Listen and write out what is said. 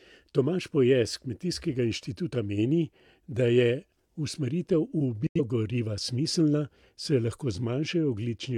Tomaž Poje s Kmetijskega inštituta meni, da je usmeritev v biogoriva smiselna, saj lahko zmanjšajo ogljični